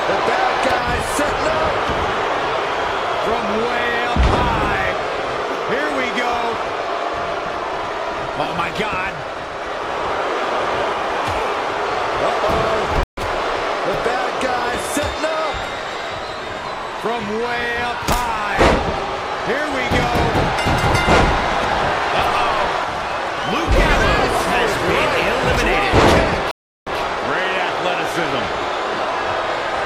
The bad guy setting up. From where? Oh, my God. Uh-oh. The bad guy setting up. From way up high. Here we go. Uh-oh. Luke Evans has been eliminated. Great athleticism.